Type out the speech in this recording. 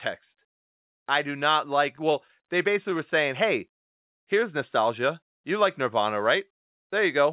context. I do not like. Well, they basically were saying, "Hey, here's nostalgia. You like Nirvana, right? There you go.